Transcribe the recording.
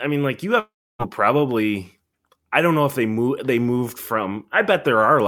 I mean, like, you have who probably I don't know if they move they moved from I bet there are a